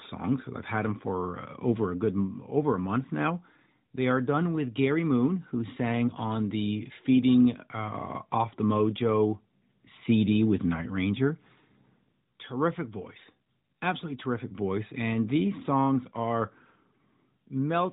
songs because I've had them for uh, over a good over a month now. They are done with Gary Moon, who sang on the Feeding uh, Off the Mojo CD with Night Ranger. Terrific voice absolutely terrific voice, and these songs are melt